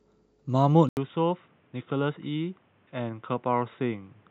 Mahmood Yusof Nicholas Ee and Kirpal Singh